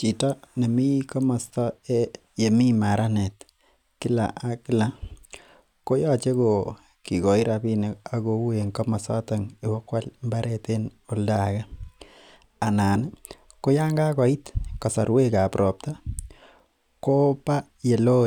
chito nemi komosto en yemi maranet Kila ak Kila koyoche ko kikoi rabinik akouu en komosoto inokual imbaret en oldaege anan ko yoon kakoit kasarwekab robta koba yeloen